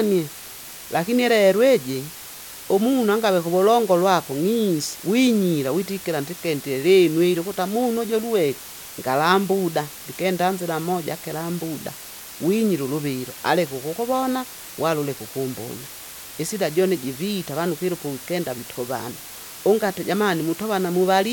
Lakini ilelo iji, umunu angave kuvulongoro ako ng'isi, winyira witikira ndikendie lino ilyo ukuta amunu uju lueli ngalambuda, ndikenda nzira moja kilambuda. Winyira uluvilo aleke ukukuvona wala uleke ukumbona, isida jone iji vita avanu kilo po- wikenda vitovana, ungati jamani mutovana